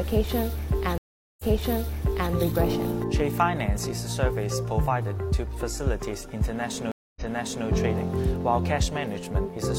classification and regression. Trade finance is a service provided to facilitate international trading, while cash management is a